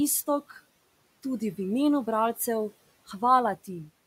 Iztok, tudi v imenu bralcev, hvala ti!